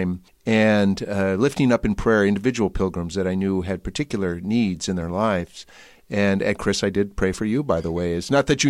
and uh, lifting up in prayer individual pilgrims that I knew had particular needs in their lives. And, and Chris, I did pray for you, by the way. It's not that you